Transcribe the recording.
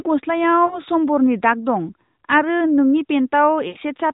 गस्लायाव समभरनि दाग दं आरो नोंनि पेन्टआव एसे